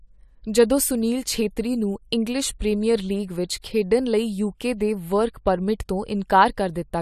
ਜਦੋਂ ਸੁਨੀਲ ਛੇਤਰੀ ਨੂੰ English Premier League ਵਿੱਚ ਖੇਡਣ ਲਈ ਯੂਕੇ ਦੇ ਵਰਕ ਪਰਮਿਟ ਤੋਂ ਇਨਕਾਰ ਕਰ ਦਿੱਤਾ